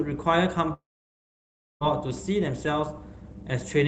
require companies board to see themselves as training